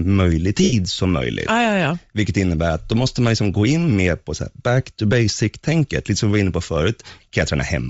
möjlig tid som möjligt. Ah, ja, ja. Vilket innebär att då måste man liksom gå in mer på så back to basic-tänket, lite som vi var inne på förut. Kan jag träna hemma?